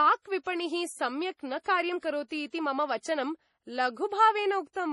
स्टाक्विपणिः सम्यक् न कार्यं करोति इति मम वचनं लघुभावेन उक्तम्।